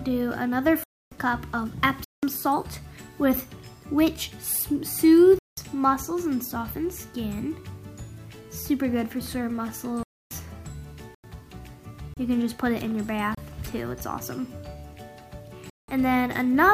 to do another fourth cup of Epsom salt, with which soothes muscles and softens skin. Super good for sore muscles. You can just put it in your bath too, it's awesome. And then